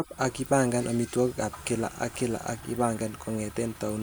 ak ipang'an amitwogik ab kila ak kila ak ibaen kong'eten taunet.